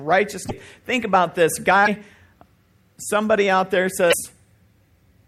righteousness faith. Think about this guy, somebody out there says,